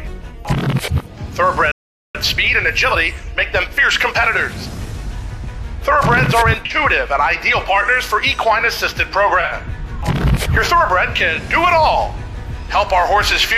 Thoroughbred speed and agility make them fierce competitors. Thoroughbreds are intuitive and ideal partners for equine assisted program. Your thoroughbred can do it all Help our horse's